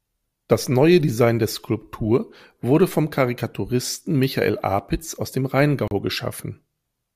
Das neue Design der Skulptur wurde vom Karikaturisten Michael Apitz aus dem Rheingau geschaffen.